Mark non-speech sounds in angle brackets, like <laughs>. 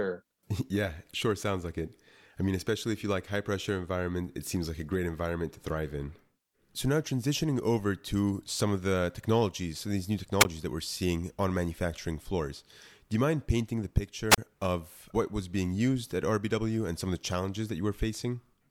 sure. <laughs> Yeah, sure. Sounds like it. I mean, especially if you like high pressure environment, it seems like a great environment to thrive in. So now transitioning over to some of the technologies, some of these new technologies that we're seeing on manufacturing floors. Do you mind painting the picture of what was being used at RBW and some of the challenges that you were facing?